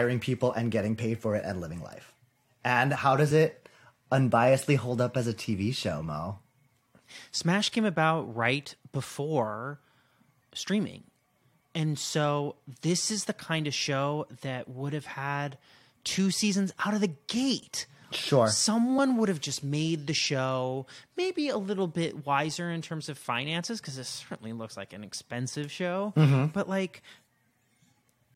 people and getting paid for it and living life and how does it unbiasedly hold up as a tv show mo smash came about right before streaming. And so this is the kind of show that would have had two seasons out of the gate. Sure. Someone would have just made the show maybe a little bit wiser in terms of finances because it certainly looks like an expensive show. Mm-hmm. But like